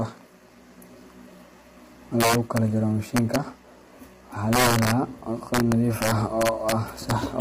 ah loogu kala jaro mishiinka, waxaa la helaa goyn nadiif ah oo sax